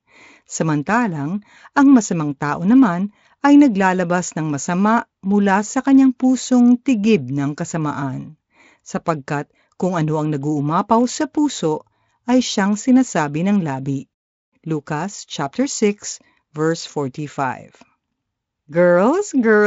Samantalang, ang masamang tao naman ay naglalabas ng masama mula sa kanyang pusong tigib ng kasamaan. Sapagkat kung ano ang naguumapaw sa puso ay siyang sinasabi ng labi. Lucas chapter 6 verse 45. Girls, girls,